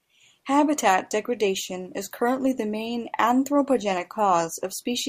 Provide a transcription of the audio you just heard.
Habitat degradation is currently the main anthropogenic cause of species